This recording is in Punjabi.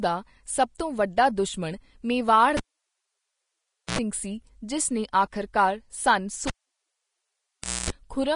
ਦਾ ਸਭ ਤੋਂ ਵੱਡਾ ਦੁਸ਼ਮਣ ਮੇਵਾੜ ਸਿੰਘ ਸੀ, ਜਿਸ ਨੇ ਆਖ਼ਰਕਾਰ ਸੰਨ ਸੋਲਾਂ ਖੁਰਮ